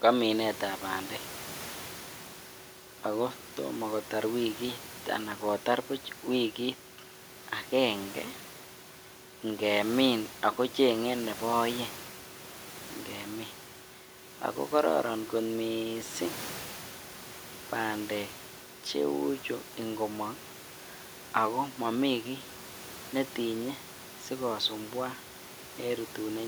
ko minetab bandek ak ko tomo kotar wikit anan kotar buch wikit akeng'e ng'emin ak ko cheng'e nebo oeng ng'emin ak ko kororon mising bandek cheuchu ngomong ak ko momii kii netinyee sikosumbwan en rutunenywan,